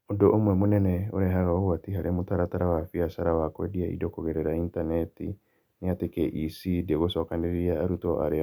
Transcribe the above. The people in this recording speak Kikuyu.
Ũndũ ũmwe mũnene ũrehaga ũgwati harĩ mũtaratara wa biacara ya kwendia indo kũgerera intaneti nĩ atĩ KEC ndĩgũcokanĩrĩria arutwo arĩa